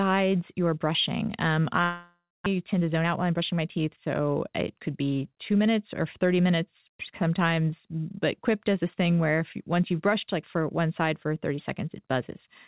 guides your brushing. Um, I tend to zone out while I'm brushing my teeth, so it could be two minutes or 30 minutes sometimes. But Quip does this thing where if once you've brushed like for one side for 30 seconds, it buzzes